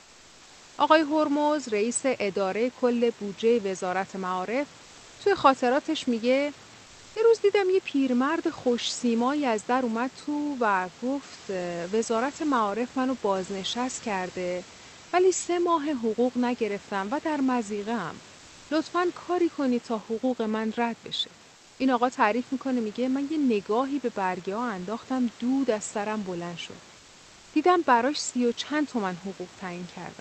بود. آقای هرمز رئیس اداره کل بودجه وزارت معارف توی خاطراتش میگه یه روز دیدم یه پیرمرد خوش سیمایی از در اومد تو و گفت وزارت معارف منو بازنشست کرده ولی سه ماه حقوق نگرفتم و در مزیقه لطفا کاری کنی تا حقوق من رد بشه. این آقا تعریف میکنه میگه من یه نگاهی به برگه ها انداختم دود از سرم بلند شد. دیدم براش سی و چند تومن حقوق تعیین کردن.